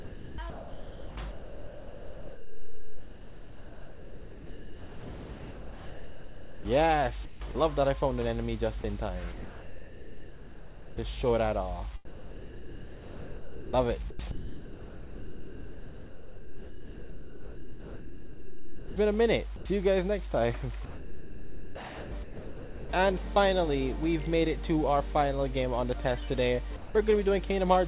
Yes! Love that I found an enemy just in time. To show that off. Love it. It's been a minute. See you guys next time. and finally, we've made it to our final game on the test today. We're going to be doing Kingdom